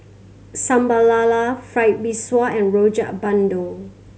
Sambal Lala Fried Mee Sua and Rojak Bandung